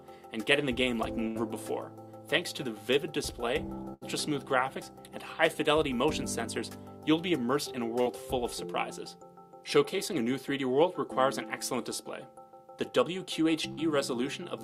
and get in the game like never before. Thanks to the vivid display, ultra smooth graphics, and high fidelity motion sensors, you'll be immersed in a world full of surprises. Showcasing a new 3D world requires an excellent display, the WQHD resolution of